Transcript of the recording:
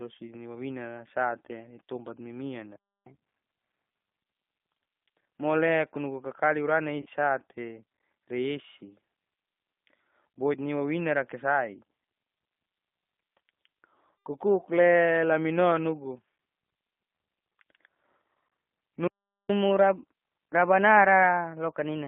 sini wawinara sate ditompat mimian'na, mole nugu kakali urana isate rei yesi, boit ni wawinara kasai, kukule lamino nugu numu rabanara loka nini.